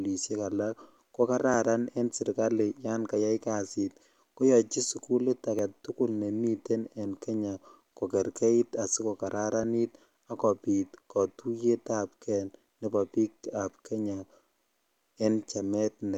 sukulisiek alak kokararan en serikali yangayai kasit koyochi sikulit agetugul nemiten en kenya kokerkeit asikokararanit akopit kotuiyetap ke nepo biikab kenya en chamet